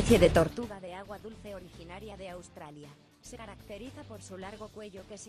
de tortuga de agua dulce originaria de Australia. Se caracteriza por su largo cuello que se